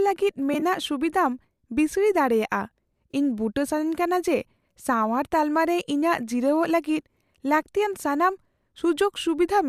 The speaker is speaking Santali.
ᱞᱟᱹᱜᱤᱫ ᱢᱮᱱᱟᱜ ᱥᱩᱵᱤᱫᱷᱟᱢ ᱵᱤᱥᱲᱤ ᱫᱟᱲᱮᱭᱟᱜᱼᱟ ? ᱤᱧ ᱵᱩᱴᱟᱹ ᱥᱟᱱᱟᱧ ᱠᱟᱱᱟ ᱡᱮ ᱥᱟᱶᱟᱨ ᱛᱟᱞᱢᱟ ᱨᱮ ᱤᱧᱟᱹᱜ ᱡᱤᱨᱟᱹᱣᱚᱜ ᱞᱟᱹᱜᱤᱫ ᱞᱟᱹᱠᱛᱤᱭᱟᱱ ᱥᱟᱱᱟᱢ ᱥᱩᱡᱳᱜᱼᱥᱩᱵᱤᱫᱷᱟ